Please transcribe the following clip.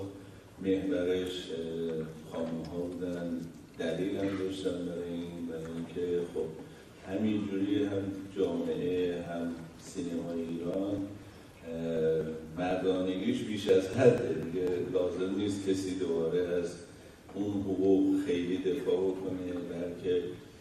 محورش خانم بودن دلیل هم داشتن برای این برای اینکه خب همینجوری هم جامعه هم سینما ایران مردانگیش بیش از حده دیگه لازم نیست کسی دوباره از اون حقوق خیلی دفاع کنه بلکه